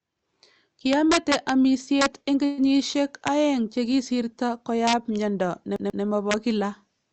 Kiamete amisyeet en kenyisyeek aeng chekisirto koyaab myando nemabo kilaa